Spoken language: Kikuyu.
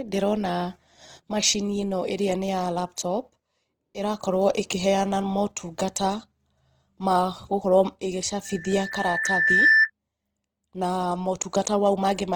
ndĩrona macini ĩno ĩrĩa nĩ ya laptop, ĩrakorwo ĩkĩheana motungata ma gũkorwo ĩgĩcabithia karatathi, na motungata mau mangĩ